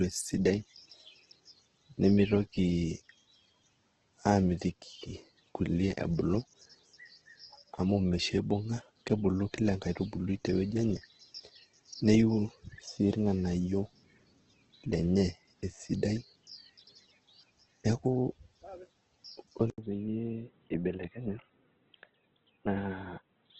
esidai nemeitoki aamitiki kulie ebulu amu meisho eibung'a, kebulu kila inkaitbulu te weji enye neiuu sii lnganayo lenye esidai, neaku ore peyie eibelekenye naa